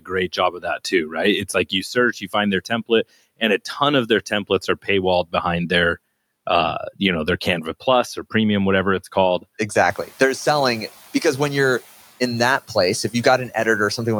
great job of that too, right? It's like you search, you find their template, and a ton of their templates are paywalled behind their uh, you know, their Canva Plus or Premium, whatever it's called. Exactly. They're selling because when you're in that place, if you've got an editor or something with